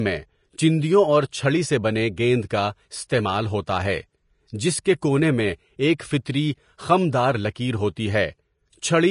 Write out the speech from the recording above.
میں چِندیوں اور چھڑی سے بنے گیند کا استعمال ہوتا ہے جس کے کونے میں ایک فطری خم دار لکیر ہوتی ہے چھڑی